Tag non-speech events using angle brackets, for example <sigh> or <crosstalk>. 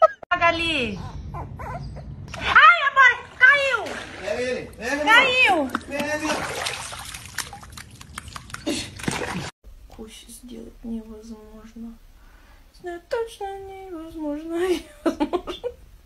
Ai, amor, caiu! ele, ele. Caiu! ele. невозможно. Знаю, точно невозможно. <laughs>